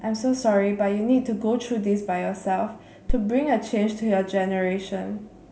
I'm so sorry but you need to go through this by yourself to bring a change to your generation